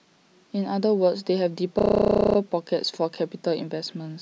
in other words they have deeper pockets for capital investments